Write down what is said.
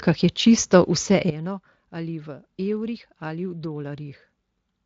je čisto vseeno, ali v evrih ali v dolarjih.